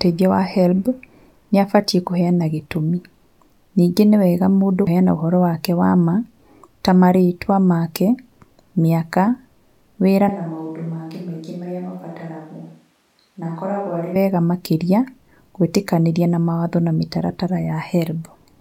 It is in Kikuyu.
ũteithio wa Helb, nĩ abatie kũheana gĩtũmi, ningĩ nĩwega mũndũ kũheana ũhoro wake wamaa, ta marĩtwa make, mĩaka, wĩra na maũndũ mangĩ maingĩ marĩa mabataragwo, na akoragwo arĩ wega makĩria gwĩtĩkanĩria na mawatho na mĩtaratara ya Helb.